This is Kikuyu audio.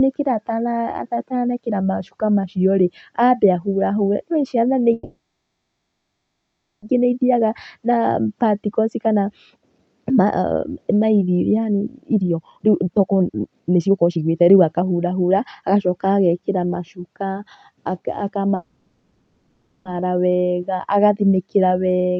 atanekĩra macuka macio rĩ, ambe ahurahure. Nĩ ũĩ ciana nĩngĩ nĩ ithiaga na particles kana mairio yaani irio. Rĩu tokorwo nĩ cigũkorwo igũĩte rĩu akahurahura, agacoka agekĩra macuka akamara wega agathinĩkĩra wega